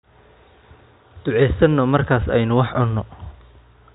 Duceesano markaas aynu wax cunno.